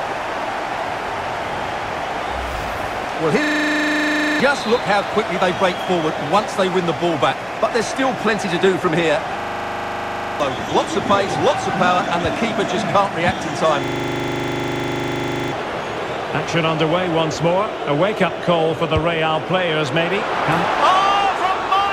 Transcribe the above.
Well, here's just look how quickly they break forward once they win the ball back. But there's still plenty to do from here. though. Lots of pace, lots of power, and the keeper just can't react in time. Action underway once more. A wake-up call for the Real players, maybe. And oh, from